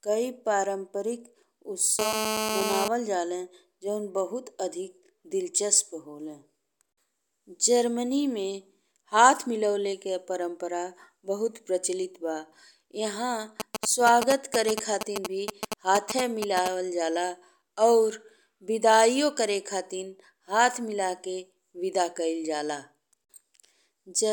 कई पारंपरिक उत्सव मनावल जाले जौन बहुत अधिक दिलचस्प होला। जर्मनी में हाथ मिलावल के परंपरा बहुत प्रचलित बा। एहां स्वागत करे खातिन भी हाथे मिलावल जाला और विदाई करे खातिन हाथ मिला के विदा कइल जाला।